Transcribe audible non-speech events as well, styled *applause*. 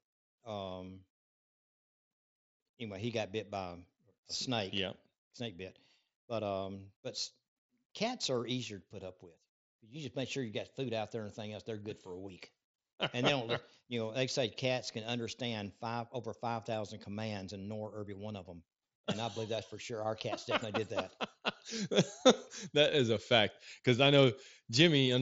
um, anyway, he got bit by a snake. Yeah, snake bit. But um, but cats are easier to put up with. You just make sure you got food out there and everything else. They're good for a week, and they don't. *laughs* you know, they say cats can understand five over five thousand commands and know every one of them. And I believe that's for sure. Our cats definitely did that. *laughs* that is a fact. Because I know Jimmy